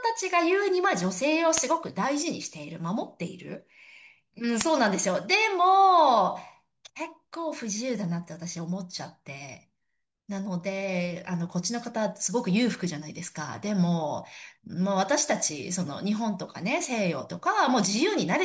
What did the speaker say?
ちが言うには、女性をすごく大事にしている、守っている。うん、そうなんですよ。でも、結構不自由だなって私思っちゃって。なので、あの、こっちの方、すごく裕福じゃないですか。でも、まあ私たち、その、日本とかね、西洋とか、もう自由に慣れ